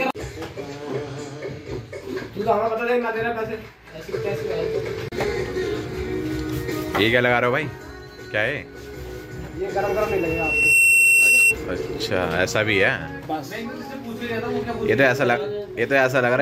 करा तो ये क्या लगा रहे हो भाई क्या है ये गरम गरम नहीं लगेगा आपको अच्छा अच्छा ऐसा भी है ये तो ऐसा लग ये तो ऐसा लग